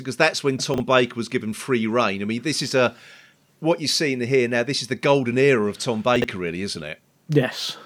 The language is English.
because that's when Tom Baker was given free reign. I mean, this is a what you're seeing here now. This is the golden era of Tom Baker, really, isn't it? Yes,